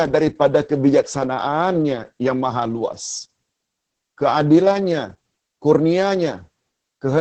daripada kebijaksanaannya yang maha luas. Keadilannya, kurnianya,